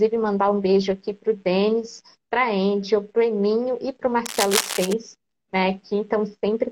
mandar um beijo aqui para o Denis, para a Angel, para o Eminho e para o Marcelo Space, né, que estão sempre